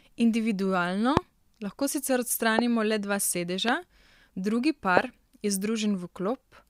Individualno lahko sicer odstranimo le dva sedeža, drugi par je združen v klop,